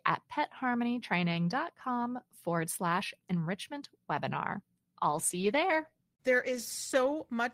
at petharmonytraining.com forward slash enrichment webinar. I'll see you there. There is so much